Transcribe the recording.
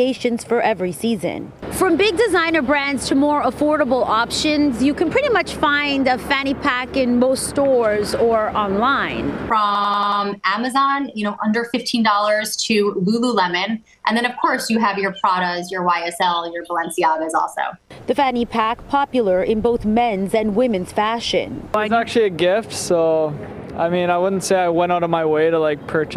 variations for every season. From big designer brands to more affordable options, you can pretty much find a fanny pack in most stores or online. From Amazon, you know, under $15 to Lululemon. And then, of course, you have your Pradas, your YSL, your Balenciagas also. The fanny pack popular in both men's and women's fashion. It's actually a gift, so I mean, I wouldn't say I went out of my way to like purchase